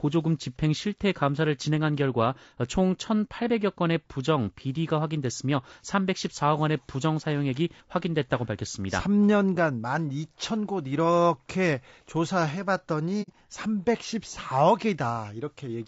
보조금 집행 실태 감사를 진행한 결과 총 1,800여 건의 부정 비리가 확인됐으며 314억 원의 부정 사용액이 확인됐다고 밝혔습니다. 3년간 1 2 0곳 이렇게 조사해 봤더니 314억이다. 이렇게